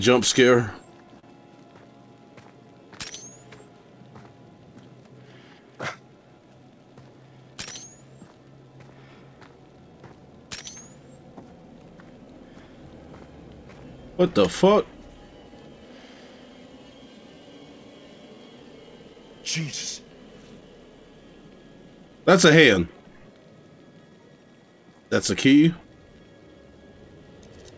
jump scare. What the fuck? Jesus. That's a hand. That's a key.